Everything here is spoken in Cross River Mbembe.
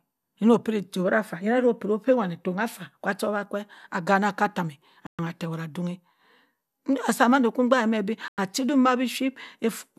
etu ode nffa mah openha oteh voni teranfa kwa cho awa kwe akana ha atammi anung atewara adunhi ndi asa mandu a mgbaat beh achi aduk beh piship ekwu